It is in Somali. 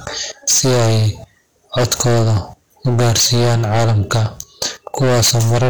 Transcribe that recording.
si ay codkooda u gaarsiiyaan caalamka, kuwaasoo